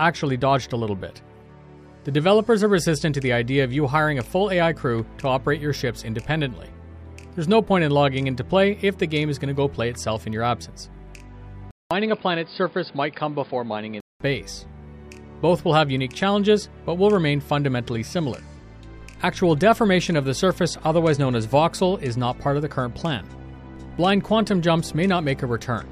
actually dodged a little bit. The developers are resistant to the idea of you hiring a full AI crew to operate your ships independently. There's no point in logging into play if the game is going to go play itself in your absence. Mining a planet's surface might come before mining in space. Both will have unique challenges, but will remain fundamentally similar. Actual deformation of the surface, otherwise known as voxel, is not part of the current plan blind quantum jumps may not make a return.